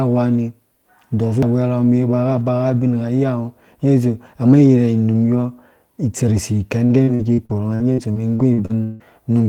wanĩ dosu awɛrhangɔ ba gha bin gha ni ya ngɔ imum yɔ itserh si ikɛn ngge ki korhungã ngge tsu mĩ gũ ĩbɛn